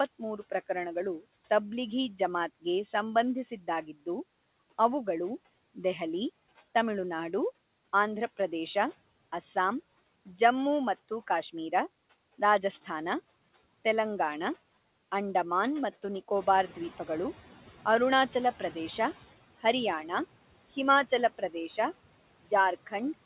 ಇಪತ್ತ್ಮೂರು ಪ್ರಕರಣಗಳು ತಬ್ಲಿಘಿ ಜಮಾತ್ ಗೆ ಸಂಬಂಧಿಸಿದ್ದಾಗಿದ್ದು, ಅವುಗಳು ದೆಹಲಿ, ತಮಿಳುನಾಡು, ಆಂಧ್ರಪ್ರದೇಶ, ಅಸ್ಸಾಂ, ಜಮ್ಮು ಮತ್ತು ಕಾಶ್ಮೀರ, ರಾಜಸ್ತಾನ, ತೆಲಂಗಾಣ, ಅಂಡಮಾನ್ ಮತ್ತು ನಿಕೋಬಾರ್ ದ್ವೀಪಗಳು, ಅರುಣಾಚಲಪ್ರದೇಶ, ಹರಿಯಾಣ, ಹಿಮಾಚಲಪ್ರದೇಶ, ಜಾರ್ಖಂಡ್,